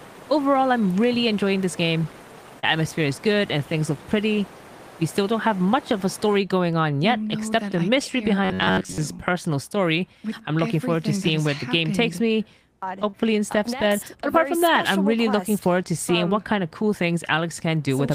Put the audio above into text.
Overall, I'm really enjoying this game. The atmosphere is good and things look pretty. We still don't have much of a story going on yet, except the I mystery behind Alex's you. personal story. With I'm looking forward to seeing where happened. the game takes me, hopefully in Steph's next, bed. But apart from that, I'm really looking forward to seeing what kind of cool things Alex can do with her